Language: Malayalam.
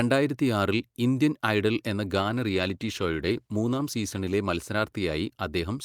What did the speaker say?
രണ്ടായിരത്തിയാറിൽ 'ഇന്ത്യൻ ഐഡൽ' എന്ന ഗാന റിയാലിറ്റി ഷോയുടെ മൂന്നാം സീസണിലെ മത്സരാർത്ഥിയായി അദ്ദേഹം